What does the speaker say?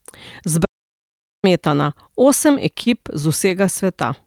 Zbrana smetana, osem ekip z vsega sveta.